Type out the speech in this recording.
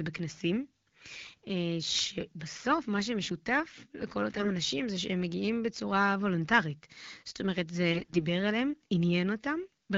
ובכנסים, אה, שבסוף מה שמשותף לכל אותם אנשים זה שהם מגיעים בצורה וולונטרית. זאת אומרת, זה דיבר אליהם, עניין אותם